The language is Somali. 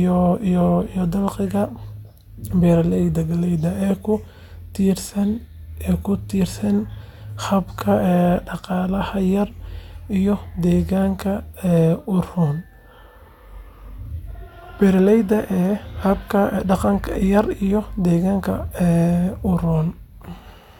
iyo dakhliga beeralayda galleyda ee ku tiirsan habka dhaqaalaha yar iyo deegaanka u roon.